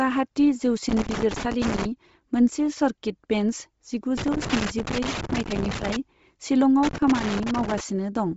गुवाहाटि जौसिन बिजिरसालिनि मोनसे सर्किट बेन्स जिगुजौ स्निजिब्रै मायथाइनिफ्राय शिलंआव खामानि मावगासिनो दं।